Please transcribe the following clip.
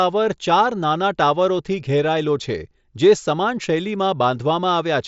tower ચાર નાના ટાવરોથી ઘેરાયેલો છે, જે સમાન શૈલીમાં બાંધવામાં આવ્યા